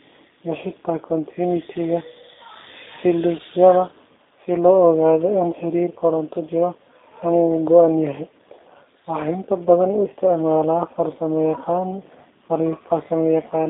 iyo xitaa continuity-ga siligyada si loo ogaado in xiriir koronto jiro ama uu go’an yahay. Waxaa inta badan isticmaala farsamayaqaannada